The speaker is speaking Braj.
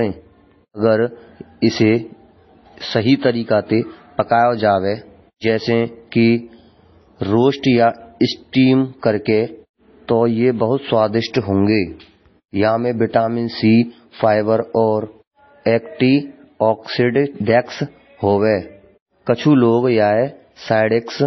अगर इसे सही तरीके ते पकायो जावे। जैसे के रोस्ट या स्टीम करके तो यह बहुत स्वादिष्ट होंगे। या में विटामिन सी, फाइबर और एंटी ऑक्सीडेंट्स होवे। कछू लोग याये सेडडक्स